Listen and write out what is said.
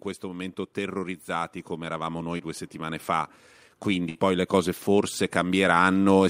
questo momento terrorizzati come eravamo noi due settimane fa quindi poi le cose forse cambieranno e si